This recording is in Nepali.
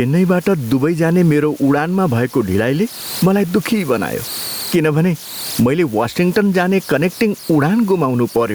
चेन्नईबाट दुबई जाने मेरो उडानमा भएको ढिलाइले मलाई दुखी बनायो किनभने मैले वासिङ्टन जाने कनेक्टिङ उडान गुमाउनुपऱ्यो।